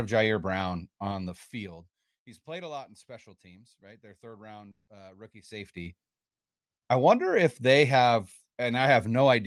of Jair Brown on the field. He's played a lot in special teams, right? Their third round uh, rookie safety. I wonder if they have, and I have no